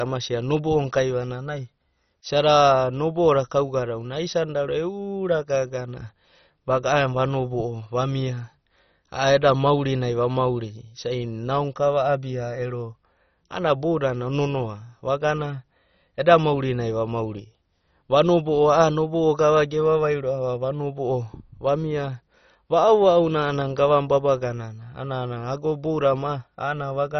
kamasia nobo’o na kaivananai, isa da nobo’o da kaugado oananai aisanda roa, e’u una gaga na vagana a’aenana vanobo’o o vania a’a eda maurinai va mauri isai nao na ka va’abia ero, a’ada boudada nonoa vagana eda mauri nai va mauri, vanobo’o a’a nobo’o gava geva vai roa vanobo’o, vamia. Va’au na gavana babaganana agoda boudada a’anana vagana